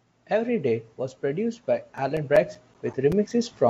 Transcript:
"Everyday" was produced by Alan Braxe with remixes from